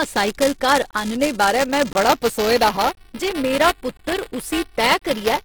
cycle घर आह्नने बारै में बड़ा पसोए दा हा जे मारा पुत्तर उस्सी तैह् करियै